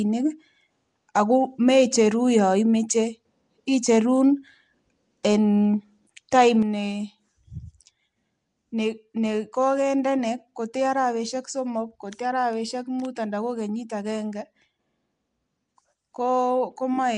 rabinik ago meicheru yon imoche, icheru en time ne kogende, kotko arawek somok, kotko arawek muut anan ko kenyit agenge, komoe